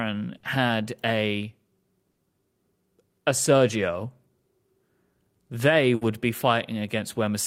had a a Sergio, they would be fighting against where